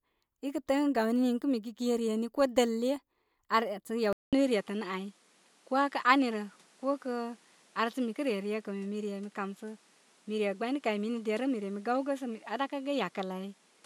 i kə təə ən gawni niŋkə mi kə ge reni ko dəle, are sə yaw enu i retənə ai. ko aa kə ani rə. ko kə ar sə mire rekə' min mi re mi kamsə, mi re gbani kay mini derə mi re mi gawgə sə mi aa ɗakəgə yakal ai.